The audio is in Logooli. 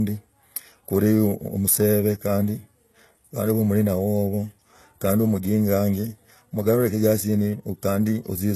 kuli omusebi kandi maabeko mulina hoho kandi mugingangi mugalale kugasi yene hiyo kandi otzizaa.